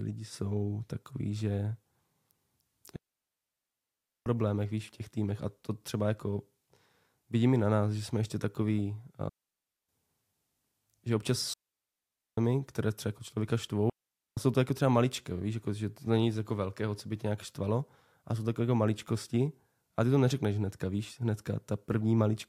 lidi jsou takový, že, že problémech, víš, v těch týmech a to třeba jako vidím i na nás, že jsme ještě takový, a, že občas jsou problémy, které třeba jako člověka štvou, jsou to jako třeba maličké, víš, jako, že to není nic jako velkého, co by tě nějak štvalo, a jsou takové jako maličkosti, a ty to neřekneš hnedka, víš, hnedka ta první maličká